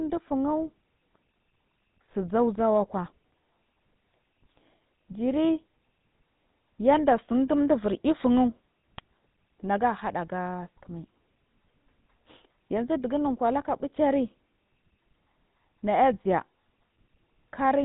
daufur tse za zua akwa jiri yanda tse did inda ifun negaheda ga tsika maiyezu dugu immkwalak fucha na naya zhaa